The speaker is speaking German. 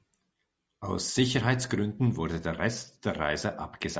Aus Sicherheitsgründen wurde der Rest der Reise